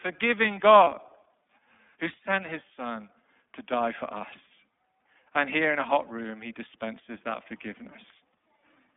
forgiving God who sent his son to die for us. And here in a hot room, he dispenses that forgiveness.